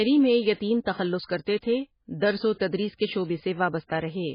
میں یتیم تخلص کرتے تھے درس و تدریس کے شعبے سے وابستہ رہے ۔